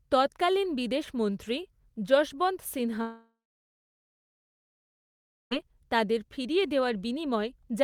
তৎকালীন বিদেশমন্ত্রী যশবন্ত সিনহা তাদের ফিরিয়ে দেওয়ার বিনিময়ে